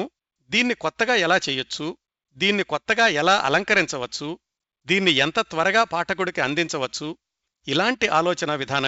దీన్ని కొత్తగా ఎలా చేయొచ్చు దీన్ని కొత్తగా ఎలా అలంకరించవచ్చు దీన్ని ఎంత త్వరగా పాఠకుడికి అందించవచ్చు ఇలాంటి ఆలోచన విధానమే